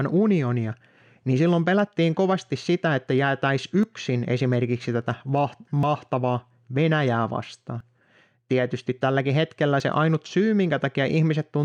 unionia, niin silloin pelättiin kovasti sitä, että jäätäisi yksin esimerkiksi tätä mahtavaa Venäjää vastaan tietysti tälläkin hetkellä se ainut syy, minkä takia ihmiset